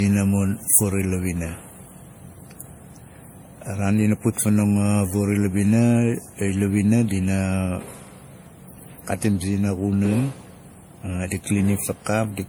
a mun fur ila wina. A raan dina put fanonga vur ila wina dina kaatim pizin a xuna naadi klinim fakaaf di